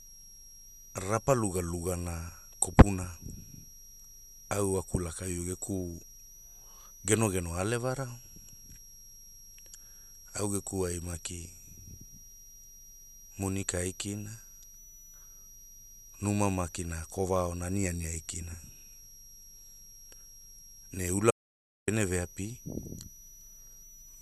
Rapa lugalugana kopuna, au a kulakaio geku genogeno a alevarao, au geku ai maki, moni ka aikina, numa maki kovaona aniani aikina, ne ulaula pene ve api,